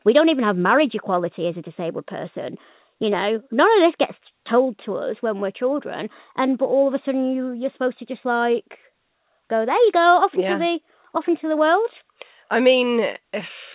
We don't even have marriage equality as a disabled person. You know, none of this gets told to us when we're children. And but all of a sudden you you're supposed to just like go, there you go, off into yeah. the off into the world. I mean,